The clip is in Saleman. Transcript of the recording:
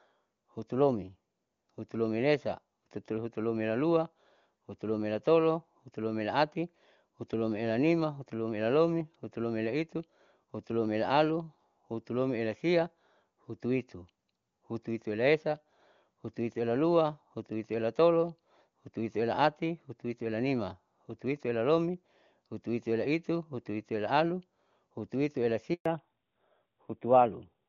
hutulomi, hutulomiela esa, hutulomiela lua, hutulomiela tolo, hutulomiela ati, hutulomiela nima, hutulomiela lomi, hutulomiela itu, hutulomiela alu, hutulomiela sia, hutuitu, hutuituela esa, hutuituela lua, hutuituela tolo, hutuituela ati, hutuituela nima, hutuituela lomi, hutuituela itu, hutuituela alu, hutuituela sia, hutualu.